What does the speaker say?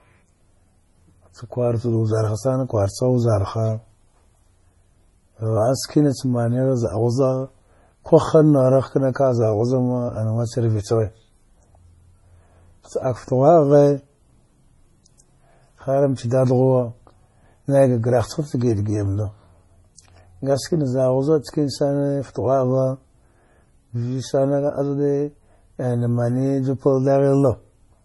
kwara za wuda vjazaha, kwarci ha vjazah, hada sikina ca mine zidhu zida, ku hinar kena zidu zida warci rvi ce kha, ca daka fte ghwa'a a har nce dadaghuwa, nay ga greha ci ci gida gida nda, a ski na zidhu zida nickene fte ghwa'a va viye sana aza wuda na ju pla dihili na